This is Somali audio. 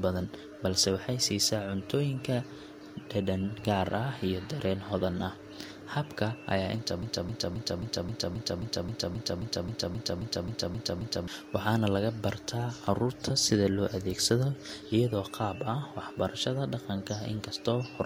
badhan balse waxay sisa cuntoyinka deden gar ah iyoh daren hodan ah habka aya inta waxa nah laga barta carurta sidha loo adegsadho iyadho qab ah waxbarasho daqanka inkasto